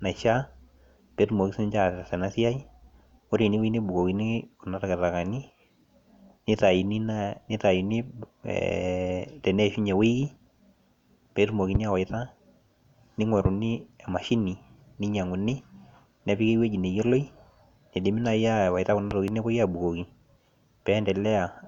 naishaa, peetumoki sii eniche ataas ena siai. Ore ewueji nebukokini kuna intakitakani ,neitaini naa ,neitanini teneishunye ewueji, peetumoki aawueita ,neing'oruni emashini neinyanguni nepiki ewueji neyioloi, eidimi nai aaweta kuna tokitin nepoi aabukoki, peendelea